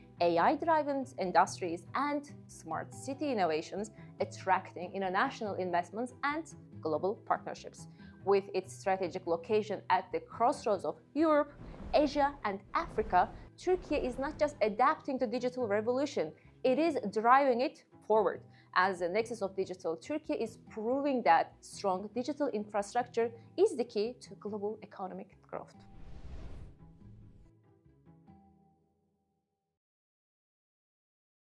AI-driven industries, and smart city innovations, attracting international investments and global partnerships. With its strategic location at the crossroads of Europe, Asia, and Africa, Turkey is not just adapting to digital revolution, it is driving it forward as the nexus of digital, Turkey is proving that strong digital infrastructure is the key to global economic growth.